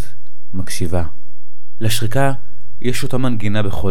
מקשיבה. לשריקה יש אותה מנגינה בכל